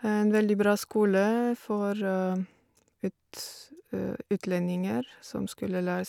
En veldig bra skole for ut utlendinger som skulle lære